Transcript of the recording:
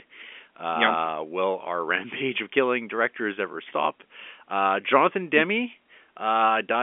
Uh, Will our rampage of killing directors ever stop? Uh, Jonathan Demme uh, died